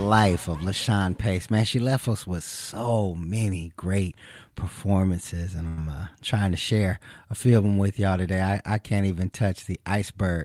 life of LaShawn Pace. Man, she left us with so many great performances, and I'm uh, trying to share a few of them with y'all today. I, I can't even touch the iceberg